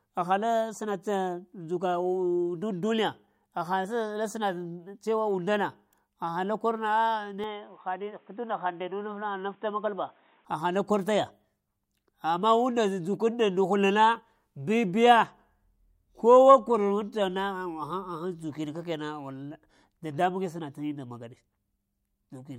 haha la sənatən dzuka undaŋ duniya haha la sənata cewa undana haha la korna tunda haɗ deɗuna anaf tamakal ba haha la kor taya amma unnda dzuk, nduhud na bibiya kowa kwantana agh-agh-agh dzuk kəgeɗna dadambuŋe sənatinna magaɗe.